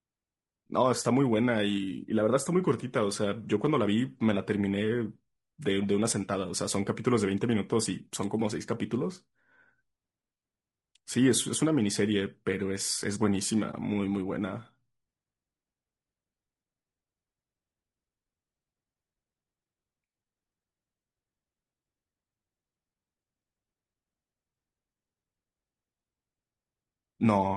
No, está muy buena y, y la verdad está muy cortita. O sea, yo cuando la vi me la terminé de, de una sentada. O sea, son capítulos de 20 minutos y son como seis capítulos. Sí, es, es una miniserie, pero es, es buenísima, muy, muy buena. No,